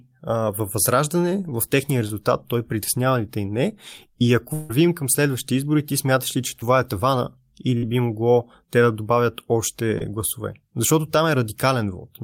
а, във възраждане, в техния резултат, той притеснява ли те и не? И ако вървим към следващите избори, ти смяташ ли, че това е тавана или би могло те да добавят още гласове? Защото там е радикален вод.